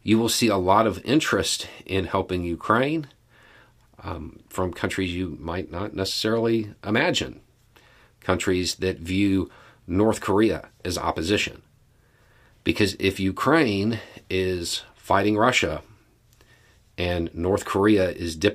you will see a lot of interest in helping Ukraine um, from countries you might not necessarily imagine, countries that view North Korea as opposition. Because if Ukraine is fighting Russia and North Korea is dipping